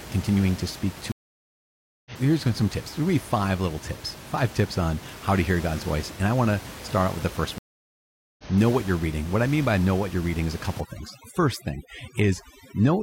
continuing to speak to Here's some tips. There'll be five little tips, five tips on how to hear God's voice. And I want to start out with the first know what you're reading. What I mean by know what you're reading is a couple things. First thing is know